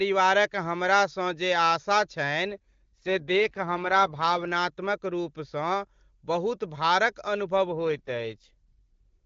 परिवारक हमरासँ जे आशा छनि से देखि हमरा भावनात्मक रूपसँ बहुत भारक अनुभव होइत अछि।